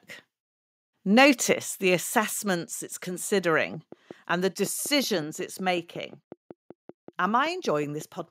Notice the assessments it's considering and the decisions it's making. Am I enjoying this